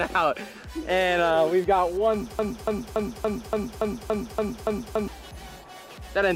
out. And uh, we've got one, That ends